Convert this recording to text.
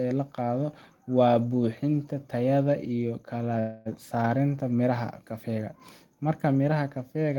ee la qaado waa hubinta tayada iyo kala saarista miraha kafeega. Marka miraha kafeega